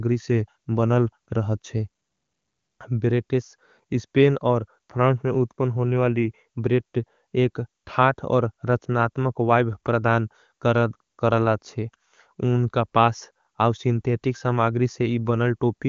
से बनल। रहत शे ब्रेटेस इस्पेन और फ्रांच में उत्पन होने वाली ब्रेट एक। ठाथ और रचनात्मक वाइब प्रदान करलाथ शे उनका पास। और सिंथेटिक समागरी से बनल टोपी